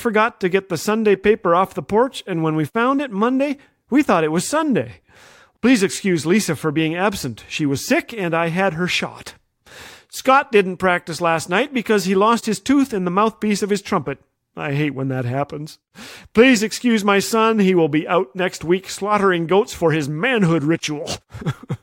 forgot to get the Sunday paper off the porch, and when we found it Monday, we thought it was Sunday. Please excuse Lisa for being absent. She was sick, and I had her shot. Scott didn't practice last night because he lost his tooth in the mouthpiece of his trumpet. I hate when that happens. Please excuse my son. He will be out next week slaughtering goats for his manhood ritual.